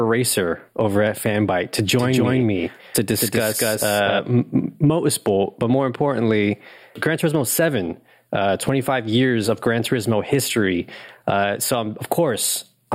racer over at Fanbyte to join me to discuss uh, motorsport, but more importantly, Gran Turismo Seven, uh, 25 years of Gran Turismo history. Uh, so I'm, of course,